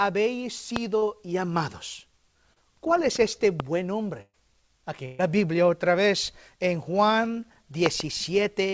habéis sido llamados. ¿Cuál es este buen nombre? Aquí en la Biblia otra vez, en Juan 17,